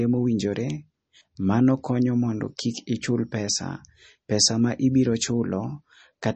mowinjore, mano konyo mondo kik ichul pesa, pesa ma ibiro chulo, kata